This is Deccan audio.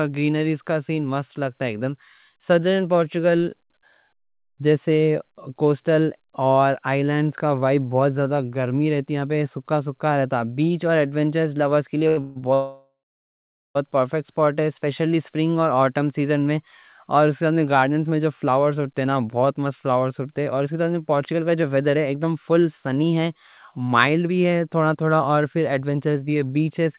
اور گرینری کا سین مست لگتا۔ سدرن پورچگل میں، جیسے کوسٹل اور آئی لینڈز کا وائب، بہت زیادہ گرمی رہتی، سوکھا سوکھا رہتا۔ بیچ اور ایڈونچرز لوورز کے لیے بہت پرفیکٹ سپاٹ ہے، اسپیشلی سپرنگ اور آٹم سیزن میں۔ اور اس کے ساتھ میں گارڈنز میں جو فلاورز ہوتے ہیں، بہت مست فلاورز ہوتے ہیں۔ اس کے ساتھ میں پورچگل کا جو ویڈر ہے، ایک دم فل سنی ہے، مائلڈ بھی ہے تھوڑا تھوڑا۔ پھر ایڈونچرز بھی ہے بیچز